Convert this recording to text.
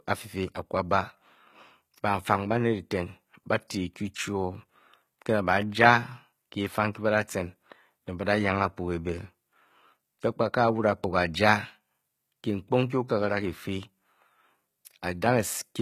afyifi a-ka a-ba banfang banet eten ba-iti ekyu chwoo, baaja biifang mbyi ba-dayange akpuge ebekpa. a a|wuni akpuga a-ja, kinkpu nkyi okakara kyifi a-dang